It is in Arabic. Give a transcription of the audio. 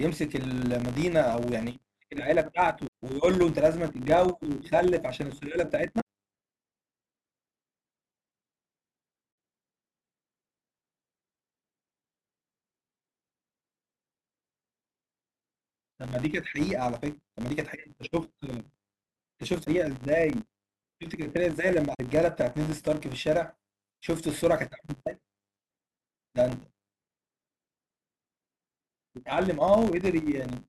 يمسك المدينه او يعني العائله بتاعته ويقول له انت لازم تتجوز وتخلف عشان السلاله بتاعتنا طب ما دي كانت حقيقه على فكره طب ما دي كانت حقيقه انت شفت انت شفت سريع ازاي شفت كان سريع ازاي لما الرجاله بتاعت نيد ستارك في الشارع شفت السرعه كانت عاملة إزاي؟ اتعلم اه وقدر ي- يعني